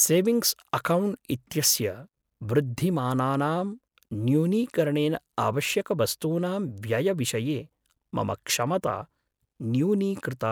savings account इत्यस्य वृद्धिमानानां न्यूनीकरणेन आवश्यकवस्तूनां व्ययविषये मम क्षमता न्यूनीकृता